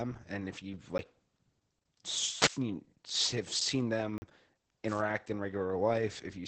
them, and if you've like you have seen them interact in regular life, if you've